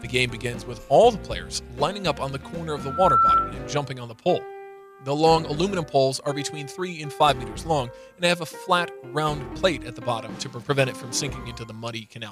The game begins with all the players lining up on the corner of the water body and jumping on the pole. The long aluminum poles are between 3 and 5 meters long and have a flat, round plate at the bottom to prevent it from sinking into the muddy canal